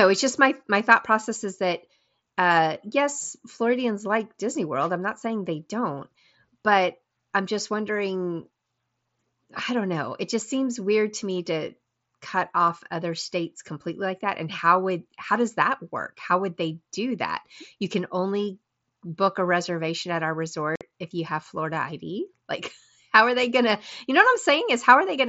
know. It's just my my thought process is that uh yes, Floridians like Disney World. I'm not saying they don't, but I'm just wondering I don't know. It just seems weird to me to cut off other states completely like that and how would how does that work how would they do that you can only book a reservation at our resort if you have florida id like how are they gonna you know what i'm saying is how are they gonna